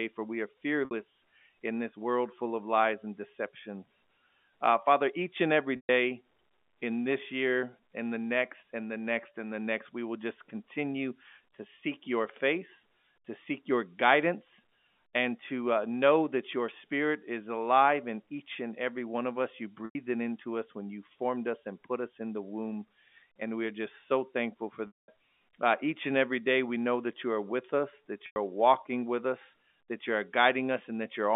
for we are fearless in this world full of lies and deceptions. Uh, Father, each and every day in this year and the next and the next and the next, we will just continue to seek your face, to seek your guidance, and to uh, know that your spirit is alive in each and every one of us. You breathed it into us when you formed us and put us in the womb. And we are just so thankful for Uh, each and every day, we know that you are with us, that are walking with us, that you are guiding us, and that your